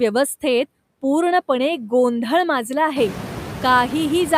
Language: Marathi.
व्यवस्थेत पूर्णपणे गोंधळ माजला आहे. काहीही